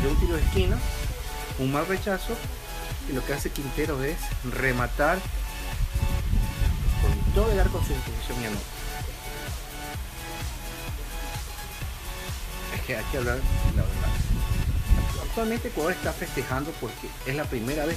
de un tiro de esquina, un mal rechazo, y lo que hace Quintero es rematar con todo el arco a su disposición y Es que hay que hablar la verdad. Actualmente Ecuador está festejando porque es la primera vez